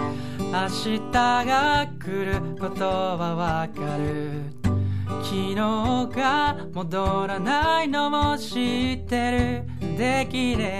明日が来ることはわかる昨日が戻らないのも知ってるできれ